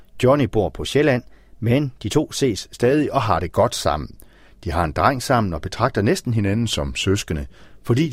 Johnny bor på Sjælland – men de to ses stadig og har det godt sammen. De har en dreng sammen og betragter næsten hinanden som søskende, fordi